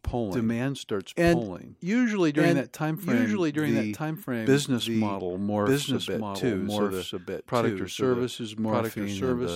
demand starts pulling. And usually during that time frame, the business model morphs a bit too. So the product or service